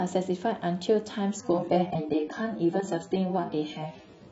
satisfied until times go bad and they can't even sustain what they have